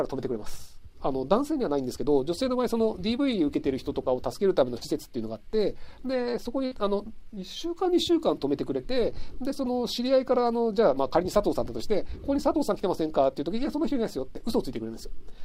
ら止めてくれますあの男性にはないんですけど女性の場合その DV 受けてる人とかを助けるための施設っていうのがあってでそこにあの1週間2週間泊めてくれてでその知り合いからあのじゃあまあ仮に佐藤さんだとしてここに佐藤さん来てませんかっていう時にその人いないですよって嘘をついてくれるんですよ。